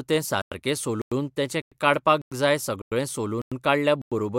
ते सारकें सोलून तेचें काडपाक जाय सगळें सोलून काडल्या बरोबर